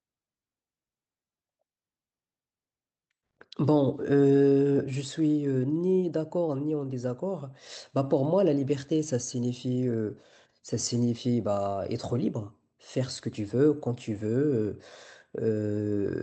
Bon, euh, je suis euh, ni d'accord ni en désaccord. Bah pour moi, la liberté, ça signifie, euh, ça signifie bah être libre, faire ce que tu veux, quand tu veux, euh,